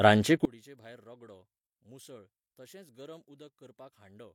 रांदचे कुडीचे भायर रगडो, मुसळ, तशेंच गरम उदक करपाक हांडो